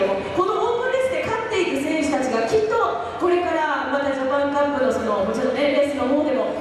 どもこのオープンレースで勝っていく選手たちがきっとこれからまたジャパンカップのそのもちろん、ね、レースの方でも